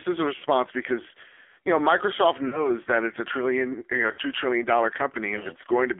is a response because, you know, Microsoft knows that it's a trillion, you know, $2 trillion company and mm. it's going to